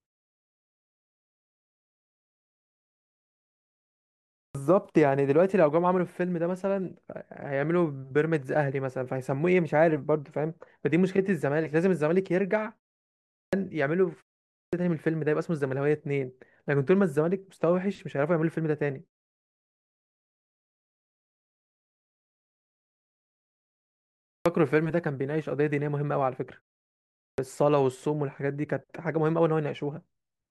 بالظبط يعني دلوقتي لو جم عملوا الفيلم ده مثلا هيعملوا بيراميدز اهلي مثلا فهيسموه ايه مش عارف برضه فاهم فدي مشكله الزمالك لازم الزمالك يرجع عشان يعملوا تاني من الفيلم ده يبقى اسمه الزملكاويه اتنين لكن طول ما الزمالك مستواه وحش مش هيعرفوا يعملوا الفيلم ده تاني فاكره الفيلم ده كان بيناقش قضيه دينيه مهمه قوي على فكره الصلاه والصوم والحاجات دي كانت حاجه مهمه قوي ان هو يناقشوها